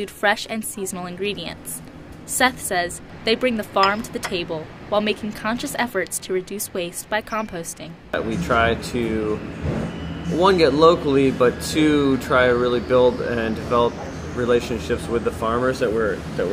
fresh and seasonal ingredients. Seth says they bring the farm to the table while making conscious efforts to reduce waste by composting. We try to one, get locally, but two, try to really build and develop relationships with the farmers that we're that